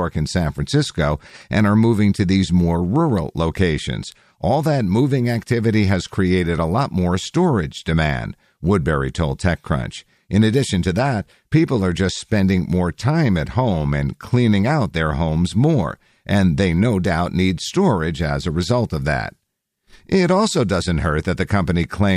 and San Francisco and are moving to these more rural locations, all that moving activity has created a lot more storage demand, Woodbury told TechCrunch. In addition to that, people are just spending more time at home and cleaning out their homes more, and they no doubt need storage as a result of that. It also doesn't hurt that the company claims